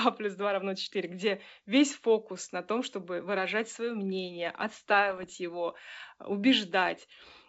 плюс 2 равно 4, где весь фокус на том, чтобы выражать свое мнение, отстаивать его, убеждать.